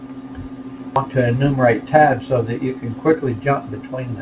want to enumerate tabs so you can quickly jump between